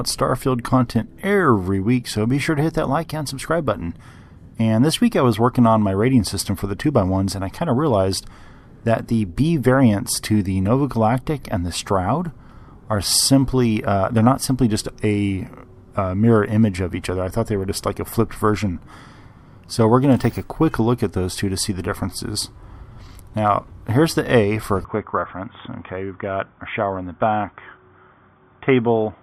Starfield content every week, so be sure to hit that like and subscribe button. And this week I was working on my rating system for the 2x1s, and I kind of realized that the B variants to the Nova Galactic and the Stroud are simply, uh, they're not simply just a, a uh, mirror image of each other. I thought they were just like a flipped version. So we're going to take a quick look at those two to see the differences. Now, here's the A for a quick reference. Okay, we've got a shower in the back, table,